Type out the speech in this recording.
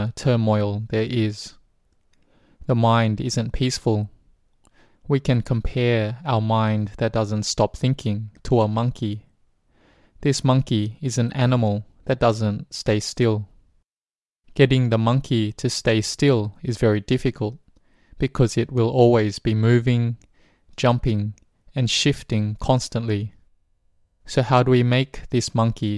turmoil there is. The mind isn't peaceful. We can compare our mind that doesn't stop thinking to a monkey this monkey is an animal that doesn't stay still. Getting the monkey to stay still is very difficult because it will always be moving, jumping, and shifting constantly. So, how do we make this monkey